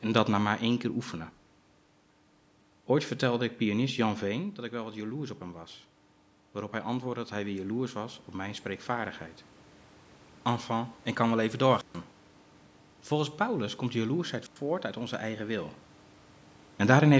En dat na maar één keer oefenen. Ooit vertelde ik pianist Jan Veen dat ik wel wat jaloers op hem was, waarop hij antwoordde dat hij weer jaloers was op mijn spreekvaardigheid. Enfin, ik kan wel even doorgaan. Volgens Paulus komt jaloersheid voort uit onze eigen wil, en daarin heeft